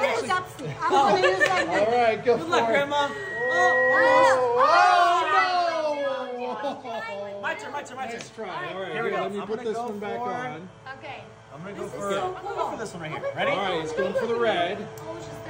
I'm oh. gonna use like All right, go Good for luck, it. Grandma. Oh, oh, oh, oh no. My turn, my turn, my turn. Nice try. All right, here we go. Let me I'm put this go one back for... on. Okay. I'm gonna go this for. So I'm gonna go for this one right here. Ready? All right, it's going for the red.